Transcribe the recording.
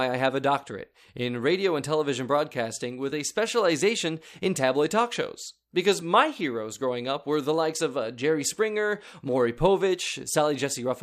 I have a doctorate in radio and television broadcasting with a specialization in tabloid talk shows. Because my heroes growing up were the likes of uh, Jerry Springer, Maury Povich, Sally Jessy